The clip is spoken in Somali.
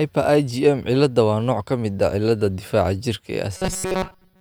Hyper IgM cilada waa nooc ka mid ah cilladda difaaca jirka ee aasaasiga ah.